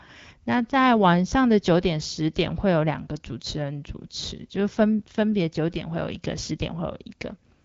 那在晚上的九点、十点会有两个主持人主持，就是分分别九点会有一个，十点会有一个。